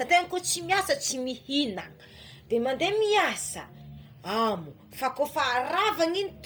tegna ko tsy miasa tsy mihignà de mandeha miasa fa ao fa ko efa farava nigny